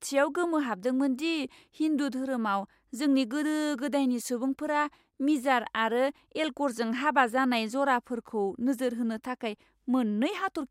गोमोहाबदोंमोन दि हिन्दु धोरोमाव जोंनि गोदो गोदायनि सुबुंफोरा मिजार आरो एल्क'रजों हाबा जानाय जराफोरखौ नोजोर होनो थाखाय मोन्नै हाथर्खिफोर